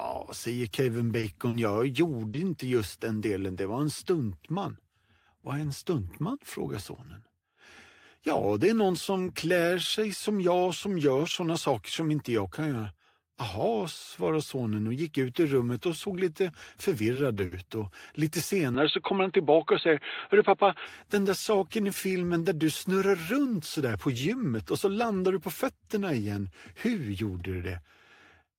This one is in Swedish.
ja, säger Kevin Bacon. Jag gjorde inte just den delen. Det var en stuntman. Vad är en stuntman? frågar sonen. Ja, det är någon som klär sig som jag som gör sådana saker som inte jag kan göra. Aha, svarar sonen och gick ut ur rummet och såg lite förvirrad ut. Och lite senare så kommer han tillbaka och säger Hörru pappa, den där saken i filmen där du snurrar runt sådär på gymmet och så landar du på fötterna igen. Hur gjorde du det?